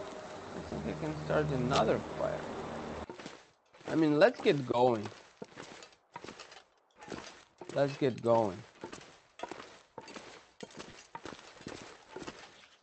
I think I can start another fire. I mean, let's get going. Let's get going.